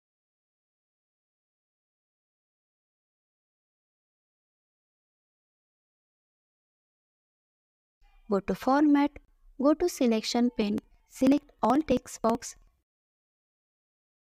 Go to Format, go to Selection pane, select All Text box.